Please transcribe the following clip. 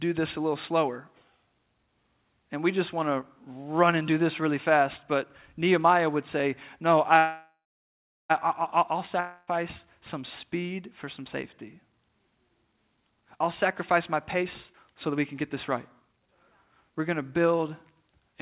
this a little slower. And we just want to run and do this really fast. But Nehemiah would say, No, I, will sacrifice some speed for some safety. I'll sacrifice my pace so that we can get this right. We're going to build